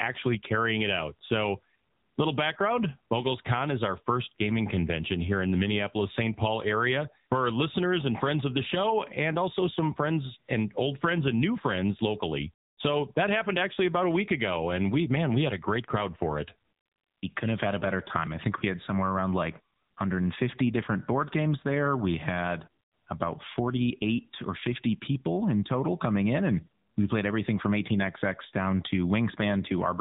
actually carrying it out. So, little background Moguls Con is our first gaming convention here in the Minneapolis St. Paul area for listeners and friends of the show, and also some friends and old friends and new friends locally. So, that happened actually about a week ago. And we, man, we had a great crowd for it. We couldn't have had a better time. I think we had somewhere around like 150 different board games there. We had about 48 or 50 people in total coming in. And we played everything from 18XX down to Wingspan to